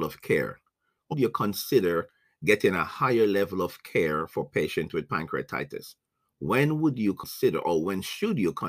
of care, would you consider getting a higher level of care for patients with pancreatitis? When would you consider, or when should you